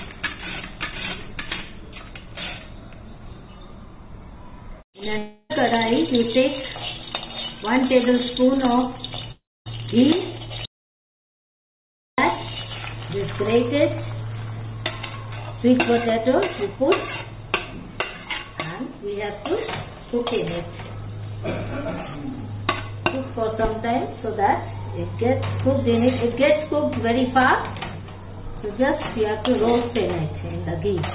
In kadai, you take 1 tablespoon of ghee that this grated sweet potato you put and we have to cook in it cook for some time so that it gets cooked in it. It gets cooked very fast. So just you have to roast in it in the ghee.